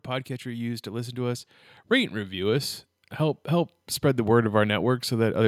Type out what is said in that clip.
podcatcher you use to listen to us, rate and review us. Help help spread the word of our network so that other